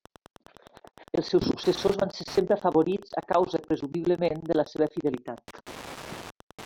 Els seus successors van ser sempre afavorits a causa presumiblement de la seva fidelitat.